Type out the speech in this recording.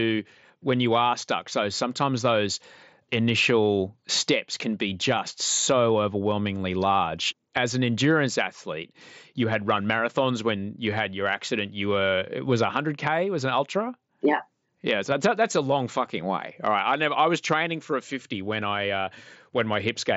when you are stuck, so sometimes those initial steps can be just so overwhelmingly large. As an endurance athlete, you had run marathons when you had your accident. You were, it was 100K, it was an ultra? Yeah. Yeah, so that's a, long fucking way. All right, I never. I was training for a fifty when I uh, when my hips gave